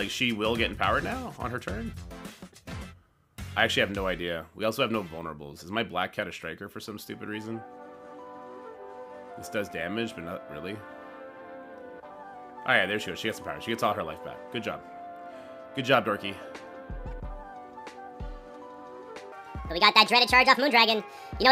Like, she will get empowered now on her turn? I actually have no idea. We also have no vulnerables. Is my black cat a striker for some stupid reason? This does damage, but not really. Oh yeah, there she goes. She gets some power. She gets all her life back. Good job. Good job, Dorky. But we got that dreaded charge off Moondragon. You know